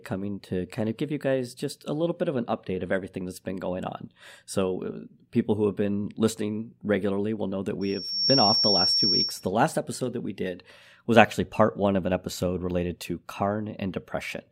coming to kind of give you guys just a little bit of an update of everything that's been going on. So, uh, people who have been listening regularly will know that we have been off the last two weeks. The last episode that we did was actually part one of an episode related to Karn and depression